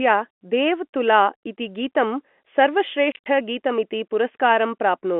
देव तुला इति गीतं सर्वश्रेष्ठगीतमिति पुरस्कारं प्राप्नोत्।